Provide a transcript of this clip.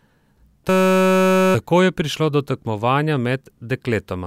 Tako je prišlo do tekmovanja med dekletoma.